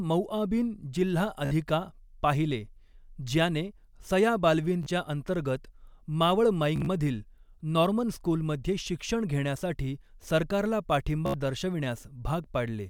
मौआबिन जिल्हा अधिका पाहिले ज्याने सया बाल्विनच्या अंतर्गत मावळमायिंगमधील नॉर्मन स्कूलमध्ये शिक्षण घेण्यासाठी सरकारला पाठिंबा दर्शविण्यास भाग पाडले.